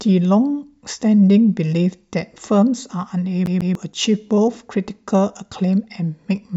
the longstanding belief that films are unable achieve both critical acclaim and make